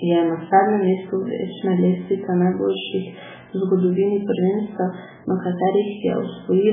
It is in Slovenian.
Je na sedmem mestu večne lestvice najboljših v zgodovini prvenstev, na katerih je osvojila